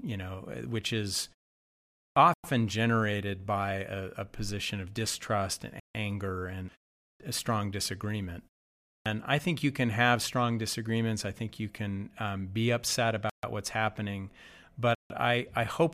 you know, which is often generated by a, a position of distrust and anger and a strong disagreement. And I think you can have strong disagreements. I think you can um, be upset about what's happening. But I, I hope